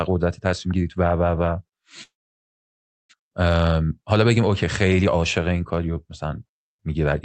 و قدرت تصمیم گیرید و و و حالا بگیم اوکی خیلی عاشق این کاریو مثلا میگه